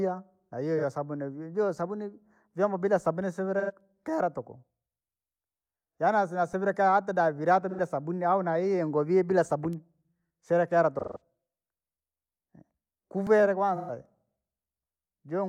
na iyoiyo sabuni vii- joo sabuni, vyombo bila sabuni sivireka, keera tukuu. Yaani asi- sivinika ata da viratu bila sabuni au na yii ngoo bilas sabuni. Silikera tuku, kuvere kwanza, jii